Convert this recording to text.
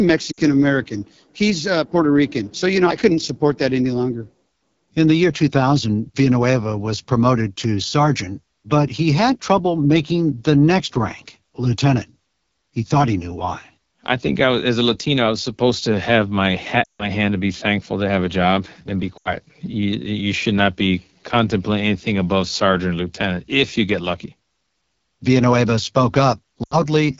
Mexican American. He's uh, Puerto Rican, so you know, I couldn't support that any longer. In the year 2000, Villanueva was promoted to sergeant, but he had trouble making the next rank, lieutenant. He thought he knew why. I think I was, as a Latino, I was supposed to have my hat hand and be thankful to have a job and be quiet. You, you should not be contemplating anything above sergeant lieutenant if you get lucky. Villanueva spoke up loudly